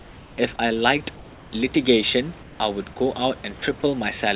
if I liked litigation I would go out and triple my salary